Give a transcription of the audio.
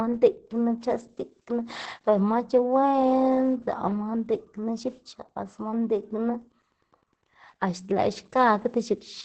man diꞌk knu pchaꞌs diꞌk knu be masc̲h̲e wen dzaꞌ man diꞌk knu xipchaꞌs man diꞌk knu axta lëꞌ xkakga axta x̱iꞌkxe